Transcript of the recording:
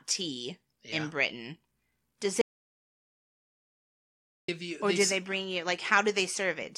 tea yeah. in Britain, does give you, or they, do they bring you like how do they serve it?